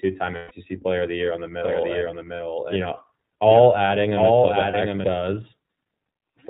two-time ACC player of the year on the middle. And, you know, all adding a Matilda Ekh does